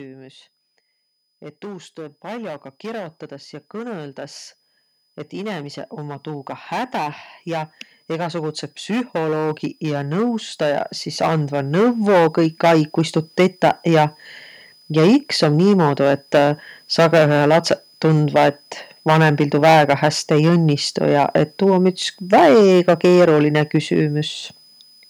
küsümüs. Et tuust pall'o ka kirotõdas ja kõnõldas, et inemiseq ommaq tuuga hädäh ja. Egäsugudsõq psühholoogiq ja nõustajaq sis andvaq nõvvo kõik aig, kuis tuud tetäq ja. Ja iks om niimoodu, et sagõhõhe latsõq tundvaq, et vanõmbil tuu väega häste ei õnnistuq ja. Et tuu om üts väega keerolinõ küsümüs.